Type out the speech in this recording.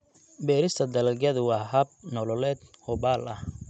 Beerista dalagyadu waa hab nololeed hubaal ah.